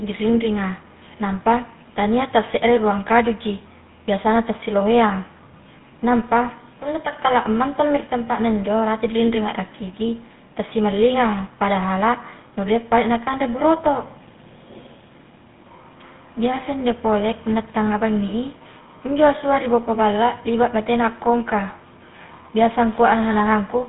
di rinringa nampa tania ta serre ruang kayu ji, biasana ta siloheang, nampa punna ammantammi ri tampa na anjo rate ri rinringa a rakkiki, tassimallingang padahala nu rie pale nakanre buroto, biasa njo pole punna tanga bangi i njo asua ri boko balla liba batena akongka, biasa ngkua a naha-nahangku